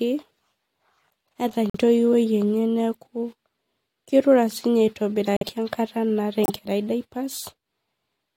ataa entouwoi enye kirura sininye aitobiraki